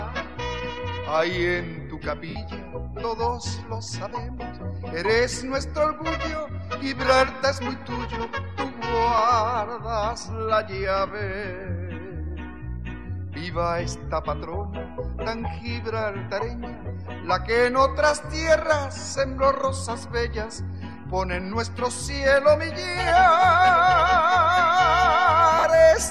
Ahí en tu capilla todos lo sabemos, eres nuestro orgullo, Gibraltar es muy tuyo, tú guardas la llave. Viva esta patrona tan gibraltareña, la que en otras tierras sembró rosas bellas, pone en nuestro cielo guía de